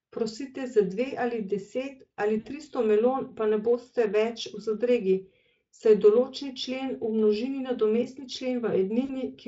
Prosite za dve ali deset ali tristo melon, pa ne boste več v zadregi, saj določni člen v množini nadomesti člen v ednini,